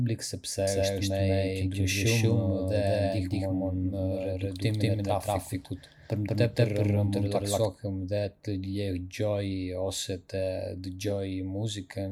publik sepse është më i qëndrueshëm dhe ndihmon në reduktimin e trafikut. Për më tepër, mund të relaksohem dhe të lexoj ose të dëgjoj muzikë